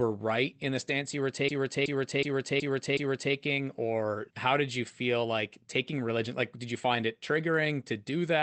were right in the stance you were taking or how did you feel like taking religion like did you find it triggering to do